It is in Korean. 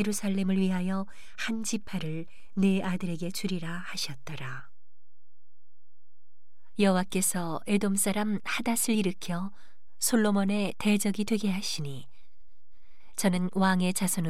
예루살렘을 위하여 한 지파를 내 아들에게 주리라 하셨더라. 여호와께서 에돔 사람 하닷을 일으켜 솔로몬의 대적이 되게 하시니 저는 왕의